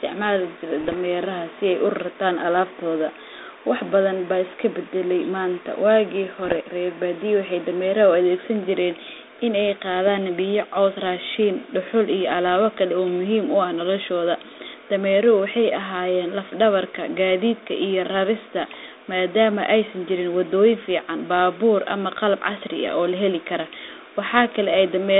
isticmaali jiray dameeraha si ay u rartaan alaabtooda, wax badan baa iska beddelay maanta. Wagi hore, reer badiyaha waxay dameeraha u adeegsan jireen in ay qaadaan biyo, caws, raashin, dhuxul iyo alaabo kale oo muhiim u ah noloshooda. Dameeruhu waxay ahaayeen laf-dhabarta gaadiidka iyo rarista, maadaama aysan jirin waddooyin fiican, baabuur, ama qalab casri ah oo la heli karo. Waxa kale oo ay